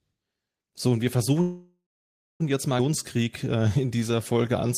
So, und wir versuchen jetzt mal Religionskrieg äh, in dieser Folge